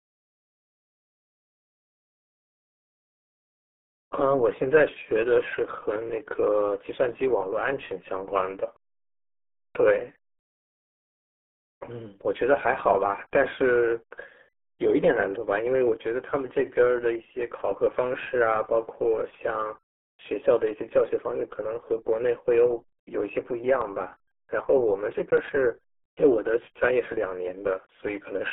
嗯、我现在学的是和那个计算机网络安全相关的。对，嗯，我觉得还好吧，但是有一点难度吧，因为我觉得他们这边儿的一些考核方式啊，包括像学校的一些教学方式，可能和国内会有有一些不一样吧。然后我们这边儿是，因为我的专业是两年的，所以可能